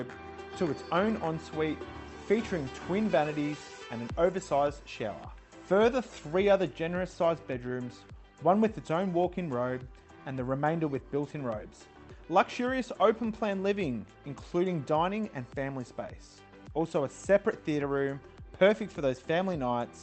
to its own ensuite featuring twin vanities and an oversized shower further three other generous sized bedrooms, one with its own walk-in robe, and the remainder with built-in robes. Luxurious open plan living, including dining and family space. Also a separate theatre room, perfect for those family nights.